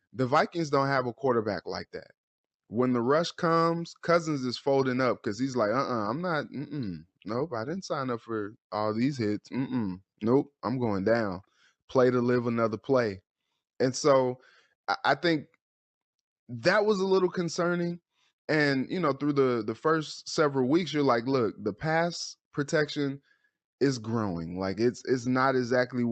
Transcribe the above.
the vikings don't have a quarterback like that when the rush comes cousins is folding up because he's like uh-uh i'm not mm-mm, nope i didn't sign up for all these hits mm-mm, nope i'm going down play to live another play and so i think that was a little concerning and you know through the the first several weeks you're like look the pass protection is growing. Like it's it's not exactly